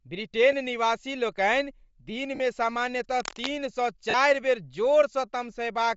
Britain निवासी लोकनि दिनमे सामान्यतः तीनसँ चारि बेर जोरसँ तमसयबाक